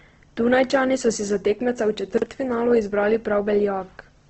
Dunajčani so si za tekmeca v četrtfinalu izbrali prav Beljak.